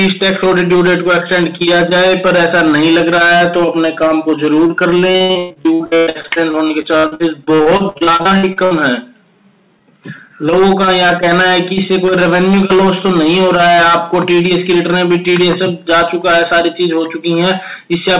इस tax audit due date को extend किया जाए पर ऐसा नहीं लग रहा है तो अपने काम को जरूर कर लें ड्यू डेट एक्सटेंड होने के चांसेस बहुत ज्यादा ही कम है लोगों का यहाँ कहना है कि इससे कोई रेवेन्यू का लॉस तो नहीं हो रहा है आपको टीडीएस की रिटर्न भी टीडीएस सब जा चुका है सारी चीज हो चुकी है इससे